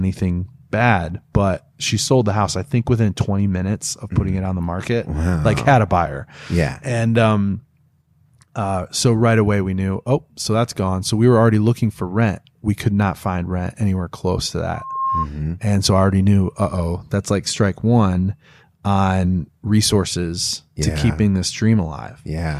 anything bad, but she sold the house, I think within 20 minutes of putting it on the market, wow. like had a buyer. Yeah. And, um, uh, so right away we knew, oh, so that's gone. So we were already looking for rent. We could not find rent anywhere close to that. Mm-hmm. And so I already knew, uh oh, that's like strike one on resources yeah. to keeping this dream alive. Yeah.